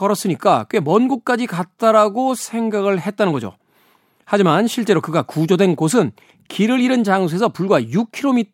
걸었으니까 꽤 먼 곳까지 갔다라고 생각을 했다는 거죠. 하지만 실제로 그가 구조된 곳은 길을 잃은 장소에서 불과 6km